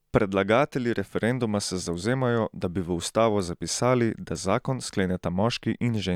Predlagatelji referenduma se zavzemajo, da bi v ustavo zapisali, da zakon skleneta moški in